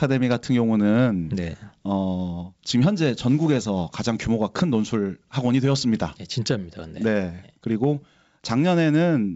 아카데미 같은 경우는 네. 어, 지금 현재 전국에서 가장 규모가 큰 논술 학원이 되었습니다. 네, 진짜입니다. 네. 네. 그리고 작년에는